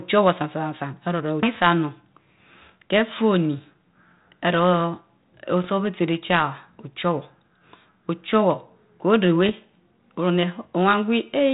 Ochovor san saan san, isa unun ke Feh Oni, aroh Osóbisi ritin Ochovwor, Ochasor boren weh orun Oman gui